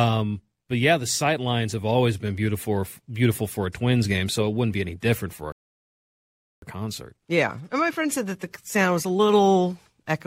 Um, but yeah, the sight lines have always been beautiful, beautiful for a Twins game, so it wouldn't be any different for a concert. Yeah, and my friend said that the sound was a little